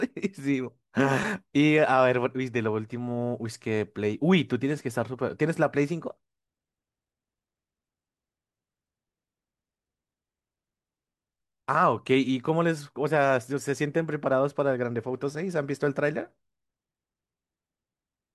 aburridísimo. Y a ver, bu- uy, de lo último, uy, es que Play. Uy, tú tienes que estar super. ¿Tienes la Play cinco Ah, ok. ¿Y cómo les, o sea, se se sienten preparados para el Grand Theft Auto 6? ¿Han visto el tráiler?